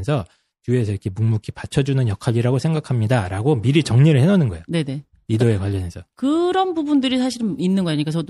뒤에서 이렇게 묵묵히 받쳐주는 역할이라고 생각합니다라고 미리 정리를 해놓는 거예요. 네네. 리더에 관련해서 그런 부분들이 사실은 있는 거예요. 니까 저도